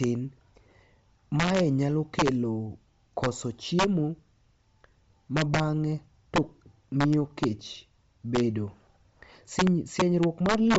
Mae nyalo kelo koso chiemo, mabang'e to miyo kech bedo. Sienyruok mar